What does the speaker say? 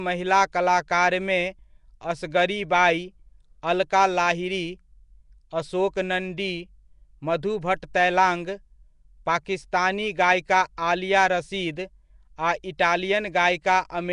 महिला कलाकारमे असगरी बाई, अलका लाहिरी, अशोक नण्डी, मधु भट्ट तैलाङ्ग, पाकिस्तानी गायिका आलिया रशीद, आ इटालियन गायिका